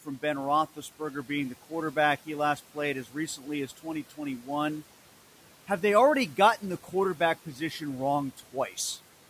from Ben Roethlisberger being the quarterback. He last played as recently as 2021 have they already gotten the quarterback position wrong twice?